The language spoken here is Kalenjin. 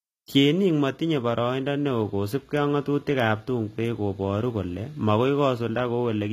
Tienik matinyei boroindo neo kosubkei ak ngatutikab tungwek koboru kole makoi kosulda kou